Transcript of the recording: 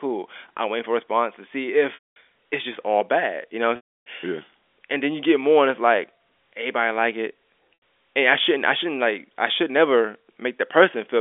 cool. I'm waiting for a response to see if it's just all bad. You know what Yeah and then you get more, and it's like everybody like it, and I shouldn't, I shouldn't like, I should never make the person feel